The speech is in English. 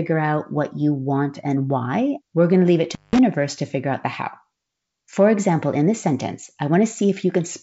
figure out what you want and why. We're going to leave it universe to figure out the how. For example, in this sentence, I want to see if you can